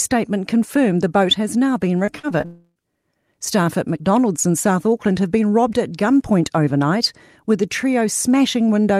statement confirmed the boat has now been recovered. Staff at McDonald's in South Auckland have been robbed at gunpoint overnight, with a trio smashing windows